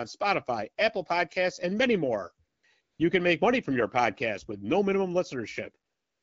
on Spotify, Apple Podcasts, and many more. You can make money from your podcast with no minimum listenership.